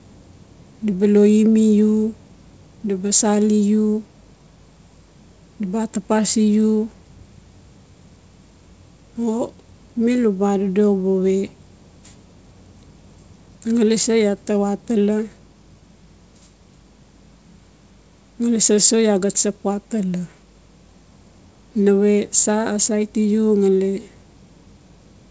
diba lo mi u diba sali u diba atapasi u mil uba adodo uba we ngali sa iaa ta watala? Ngali sa so iaa tsap waatala. Nawe sa saiti u ngali